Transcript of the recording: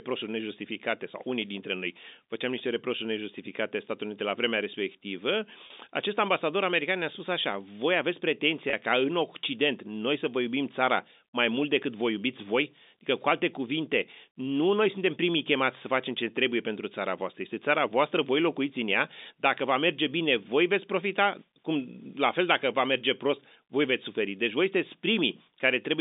reproșuri nejustificate, sau unii dintre noi făceam niște reproșuri nejustificate Statele Unite la vremea respectivă, acest ambasador american ne-a spus așa, voi aveți pretenția ca în Occident noi să vă iubim țara mai mult decât voi iubiți voi? Adică, cu alte cuvinte, nu noi suntem primii chemați să facem ce trebuie pentru țara voastră. Este țara voastră, voi locuiți în ea, dacă va merge bine, voi veți profita, cum, la fel dacă va merge prost, voi veți suferi. Deci voi sunteți primii care trebuie